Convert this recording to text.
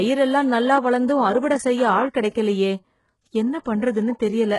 பயிரெல்லாம் நல்லா வளந்தும் அறுவடை செய்ய ஆள் கெடைக்கலியே. என்ன பண்றதுனு தெரியல.